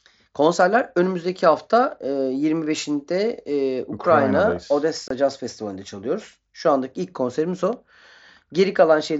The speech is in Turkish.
Konserler önümüzdeki hafta e, 25'inde e, Ukrayna Odessa Jazz Festivali'nde çalıyoruz. Şu andaki ilk konserimiz o. Geri kalan şeyler